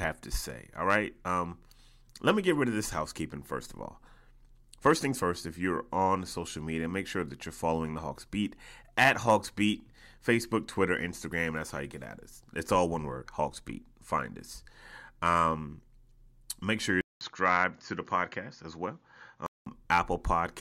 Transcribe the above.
have to say, all right? Um, let me get rid of this housekeeping, first of all. First things first, if you're on social media, make sure that you're following the Hawks Beat at Hawks Beat, Facebook, Twitter, Instagram. That's how you get at us. It's all one word, Hawks Beat. Find us. Um, make sure you're subscribed to the podcast as well. Um, Apple Podcasts,